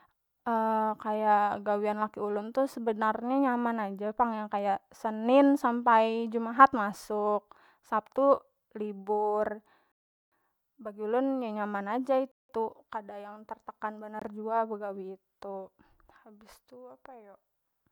kaya gawian laki ulun tu sebenarnya nyaman aja pang kaya senin sampai jumahat masuk, sabtu libur bagi ulun ya nyaman aja itu kada yang tertekan banar jua begawi itu. Habis tu apa yo